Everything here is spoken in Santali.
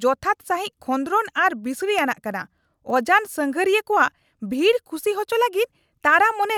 ᱡᱚᱛᱷᱟᱛ ᱥᱟᱹᱦᱤᱡ ᱠᱷᱚᱸᱫᱨᱚᱱ ᱟᱨ ᱵᱤᱥᱲᱤ ᱟᱱᱟᱜ ᱠᱟᱱᱟ, ᱚᱡᱟᱱ ᱥᱟᱺᱜᱷᱟᱨᱤᱭᱟᱹ ᱠᱚᱣᱟᱜ ᱵᱷᱤᱲ ᱠᱩᱥᱤ ᱦᱚᱪᱚ ᱞᱟᱹᱜᱤᱫ ᱛᱟᱨᱟ ᱢᱚᱱᱮ